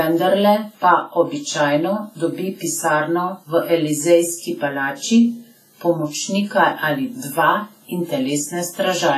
Vendarle pa običajno dobi pisarno v Elizejski palači, pomočnika ali dva in telesne stražarje.